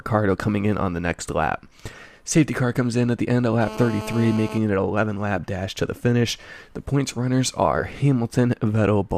Ricciardo coming in on the next lap. Safety car comes in at the end of lap 33, making it an 11 lap dash to the finish. The points runners are Hamilton, Vettel,